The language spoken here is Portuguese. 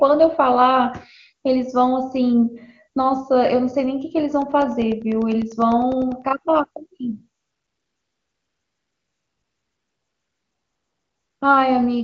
quando eu falar, eles vão assim, nossa, eu não sei nem o que que eles vão fazer, viu? Eles vão acabar comigo. Ai,